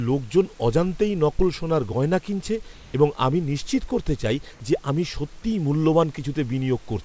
লোকজন অজান্তেই নকল সোনার গয়না কিনছে এবং আমি নিশ্চিত করতে চাই যে আমি সত্যিই মূল্যবান কিছুতে বিনিয়োগ করছি।